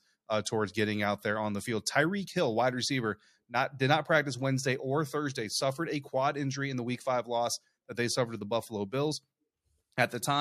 uh, towards getting out there on the field. Tyreek Hill, wide receiver, not did not practice Wednesday or Thursday, suffered a quad injury in the week five loss that they suffered to the Buffalo Bills. At the time,